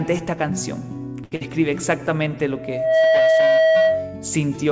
esta canción que describe exactamente lo que su corazón sintió